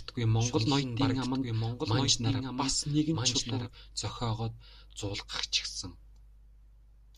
Шунал нь барагддаггүй монгол ноёдын аманд манж нар бас нэгэн чулуу зохиогоод зуулгачихсан.